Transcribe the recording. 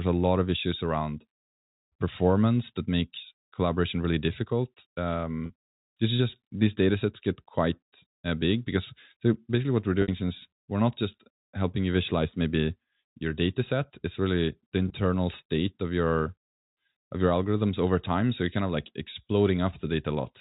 a lot of issues around performance that makes collaboration really difficult um, this is just these data sets get quite uh, big because so basically what we're doing since we're not just helping you visualize maybe your data set it's really the internal state of your of your algorithms over time so you're kind of like exploding up the data a lot